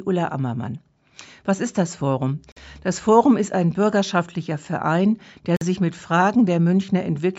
Ulla Ammermann. Was ist das Forum? Das Forum ist ein bürgerschaftlicher Verein, der sich mit Fragen der Münchner Entwicklung